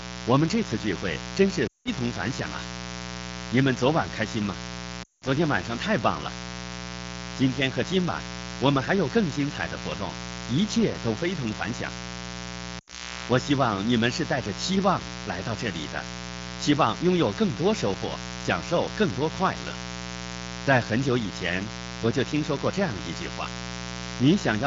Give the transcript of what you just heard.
我们这次聚会真是同凡响啊！你们昨晚开心吗？昨天晚上太棒了。今天和今晚，我们还有更精彩的活动，一切都非同凡响。我希望你们是带着期望来到这里的，期望拥有更多收获，享受更多快乐。在很久以前，我就听说过这样一句话：你想要